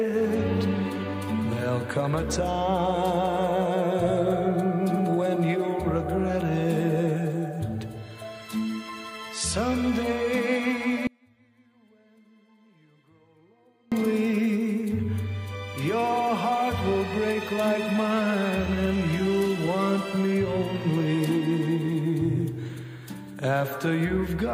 it. There'll come a time when you'll regret it. Someday lonely, your heart will break like mine and you'll want me only after you've